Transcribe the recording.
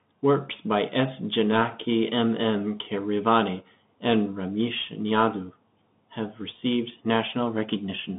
Works by S. Janaki, M. M. Keeravani, and Ramesh Naidu have received National recognition.